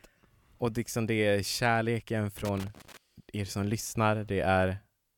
Och liksom, det är kärleken från er som lyssnar, det är